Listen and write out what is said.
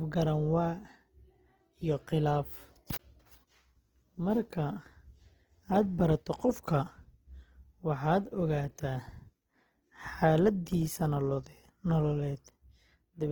afgaran waa iyo khilaaf. Marka aad barato qofka, waxaad ogaataa xaaladdiisa nololeed,